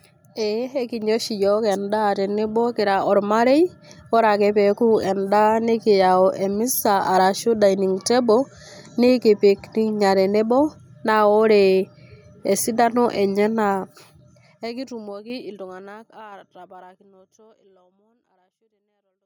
Eeh, ekinya oshi yiok endaa tenebo